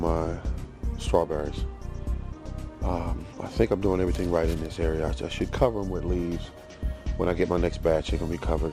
my strawberries. Um, I think I'm doing everything right in this area. I, I, should cover them with leaves. When I get my next batch, they're going to be covered